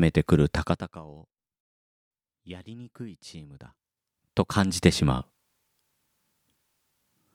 めてくる高々をやりにくいチームだと感じてしまう